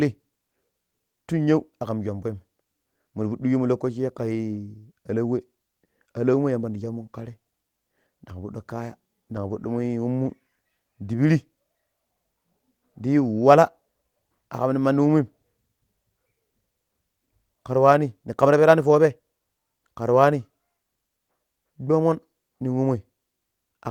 tun yo akan shonvom. Minu fudiji wemu lokaci kan alau we alau mo yamba ndi saumun kate ndan fudo kaya ndan fudomoi wemmo ndi piri ndi wala a kam min mani womoi kar waarwani kar waami toomon min womoi